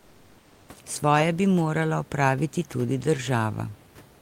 Svoje bi morala opraviti tudi država.